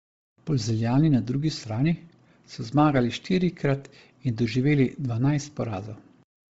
Polzeljani na drugi strani so zmagali štirikrat in doživeli dvanajst porazov.